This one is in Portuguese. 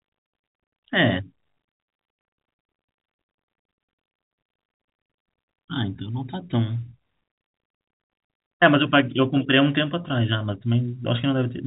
É, ah, então não tá tão. É, mas eu paguei, eu comprei há um tempo atrás já, mas também acho que não deve ter.